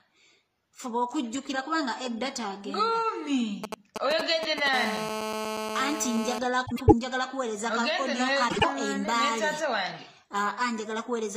fuba okujjukira kubanga edda taagemi oyogedde nani anti njagala kuweereza ka odio kano embaale aa njagala kuweereza